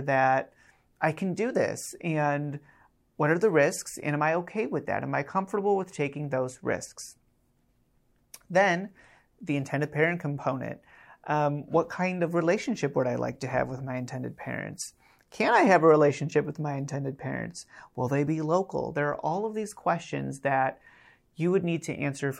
that I can do this. And what are the risks? And am I okay with that? Am I comfortable with taking those risks? Then, the intended parent component. Um, what kind of relationship would I like to have with my intended parents? Can I have a relationship with my intended parents? Will they be local? There are all of these questions that you would need to answer for